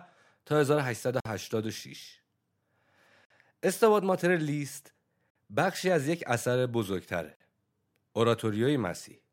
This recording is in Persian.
تا 1886 استواد ماتر لیست بخشی از یک اثر بزرگتره اوراتوریوی مسیح